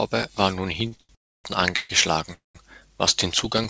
war nun hinten angeschlagen, was den Zugang zum Motor schwieriger